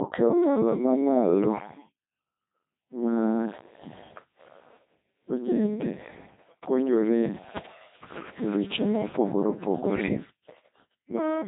e ong'ala mamalo ma ojende puonjore eweche ma opogore opogore. Ma